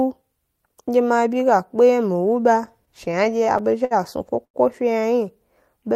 wu, ndye mi abyi ga kpe ye m, mi wu ba shnandye a be zhi asnu koko 'fe yna hni,